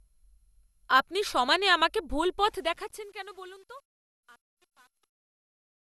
আপনি সমানে আমাকে ভুল পথ দেখাচ্ছেন কেন বলুন তো? আপনি কি পাগল?